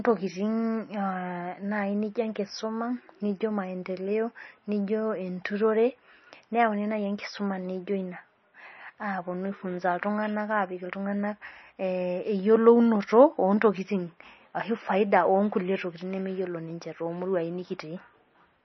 wontokitin naaji naijo enkisuma nijio maendeleyo naijio enturore apuonu aifunza iltung'anak ayiolou eyielounoto oo intokikin ashu faida oontokitin nemeyiolo niche too ilmurai nikitii.